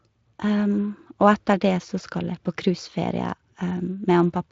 Og etter det så skal jeg på cruiseferie med han pappa.